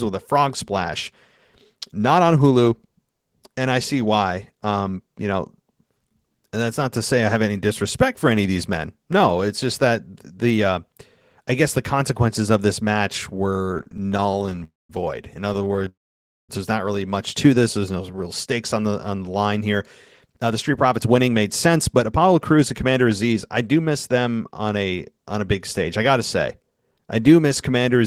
with a frog splash. Not on Hulu, and I see why. Um, you know, and that's not to say I have any disrespect for any of these men. No, it's just that the uh, I guess the consequences of this match were null and void. In other words, there's not really much to this. There's no real stakes on the on the line here. Uh, the Street Profits winning made sense, but Apollo Crews and Commander Azeez, I do miss them on a on a big stage. I got to say, I do miss Commander